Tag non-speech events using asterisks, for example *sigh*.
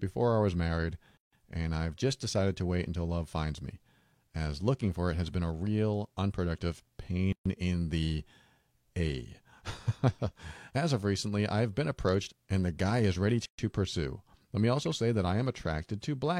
before I was married and I've just decided to wait until love finds me, as looking for it has been a real unproductive pain in the A. *laughs* as of recently, I've been approached, and the guy is ready to pursue. Let me also say that I am attracted to black